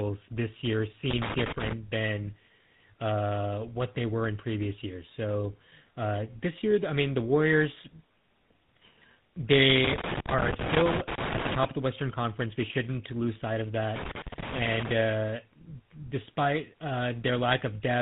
this year seem different than uh, what they were in previous years. So uh, this year, I mean, the Warriors, they are still at the top of the Western Conference. We shouldn't lose sight of that. And uh, despite uh, their lack of depth,